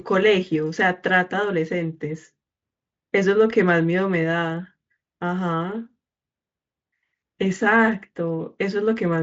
colegio, o sea, trata adolescentes. Eso es lo que más miedo me da. Ajá, exacto. Eso es lo que más